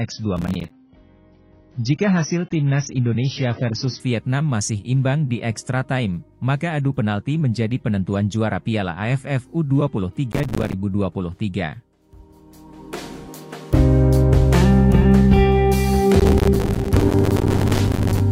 menit. Jika hasil timnas Indonesia versus Vietnam masih imbang di extra time, maka adu penalti menjadi penentuan juara Piala AFF U23 2023.